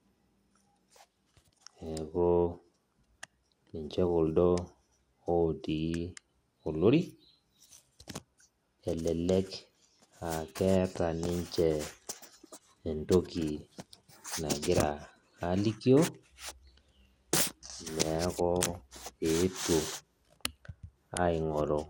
Neeku ninche kuldo otii olori, elelek akeeta ninche entoki nagira alikio, neeku eetuo aing'oru